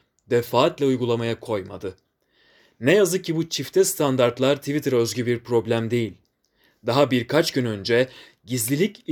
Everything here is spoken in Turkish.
defaatle uygulamaya koymadı. Ne yazık ki bu çifte standartlar Twitter özgü bir problem değil. Daha birkaç gün önce gizlilik